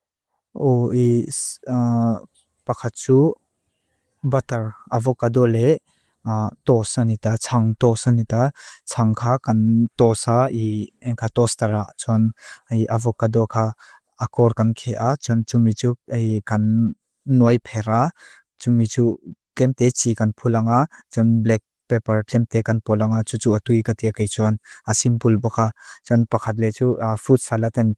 O i pakatu batar avokadole tosanita, tsang tosanita, tsang ka kan tosa i enka tostara. Tson avokado ka akor kan kea, tson tumiju kan nuai pera, tumiju kem te chi kan pulanga, tson black pepper kem te kan pulanga. O i pakatu batar avokadole tosanita, tson tumiju kan nuai pera, tson